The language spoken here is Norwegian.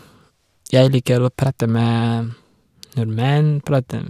Jeg liker å prate med nordmenn, prate m...